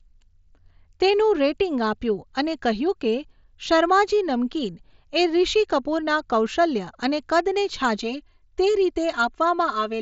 તેનું રેટિંગ આપ્યું અને કહ્યું કે, 'શર્માજી નમકીન' એ ઋષિ કપૂરના કૌશલ્ય અને કદને છાજે તે રીતે આપવામાં આવેલી